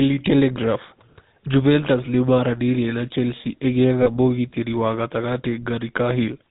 (Daily Telegraph) Juventus nĩ maranĩirie na Chelsea ĩgĩetha mũgitĩri wa gatagatĩ Gary Cahill.